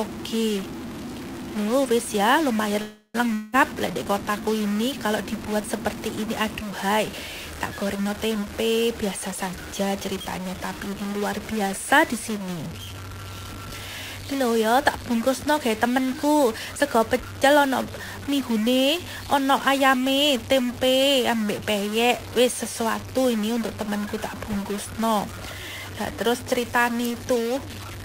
toge Loh, wis ya, lumayan lengkap lah di kotaku ini kalau dibuat seperti ini. Aduhai, tak goreng no tempe, biasa saja ceritanya, tapi ini luar biasa di sini. kilo yo ya, tak bungkus no kayak temenku. Sego pecel ono mihune, ono ayame, tempe, ambek peyek. Wis sesuatu ini untuk temanku tak bungkus no. Nah, terus ceritanya itu,